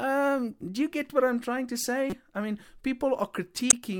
Um, do you get what I'm trying to say? I mean, people are critiquing